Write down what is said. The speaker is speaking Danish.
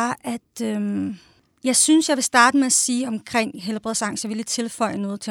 at... Øh, jeg synes, jeg vil starte med at sige omkring helbredsangst, jeg vil lige tilføje noget til